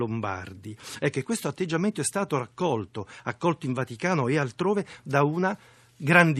Lombardi. E che questo atteggiamento è stato raccolto, accolto in Vaticano e altrove da una